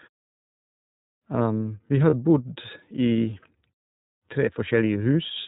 Vi har bodd i tre forskjellige hus.